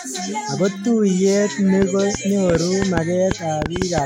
Ako tuyet ni konyoru maget ab biik ab